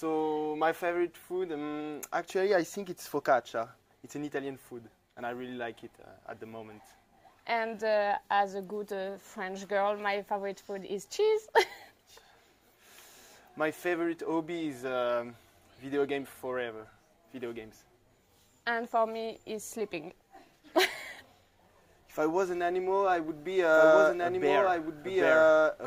So my favorite food, um, actually, I think it's focaccia. It's an Italian food, and I really like it uh, at the moment. And uh, as a good uh, French girl, my favorite food is cheese. my favorite hobby is um, video games forever. Video games. And for me, is sleeping. if I was an animal, I would be uh, a bear a bear